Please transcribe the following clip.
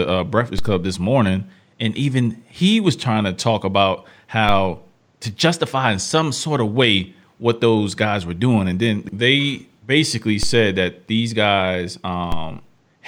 uh, Breakfast Club this morning, and even he was trying to talk about how to justify in some sort of way what those guys were doing, and then they basically said that these guys um,